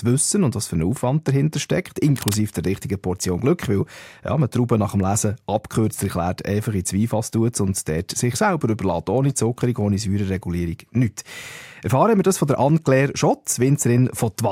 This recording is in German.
Wissen und was für ein Aufwand dahinter steckt, inklusive der richtigen Portion Glück, weil ja, man Trauben nach dem Lesen abkürzt erklärt, einfach ins Weinfass tut und dort sich selber überlässt, ohne Zuckerung, ohne Säurenregulierung, nichts. Erfahren wir das von der Anne-Claire Schotz, Winzerin von